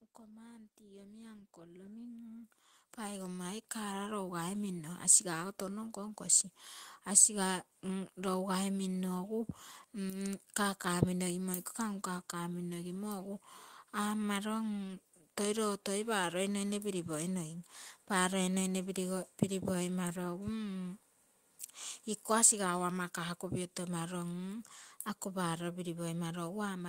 aunty omi uncle omi paigommai kara lougai minno asiga ogo touno nkonkosi. asiga lougai minno egu kakaminogimo iko kangu, kangu kakaminogimo egu amoro lo egu toi paroi noine piripoinogim, paroi noine piripoimaro egu iko asigau ama kaku piotomaro, ako paro piripoimaro egu amo